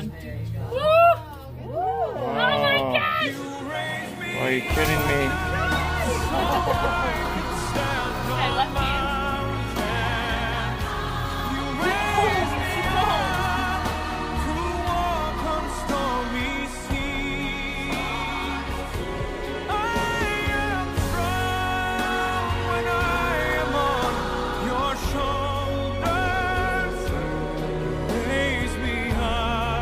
One, two. Woo! Oh, my gosh! Are you kidding me? okay, left hand.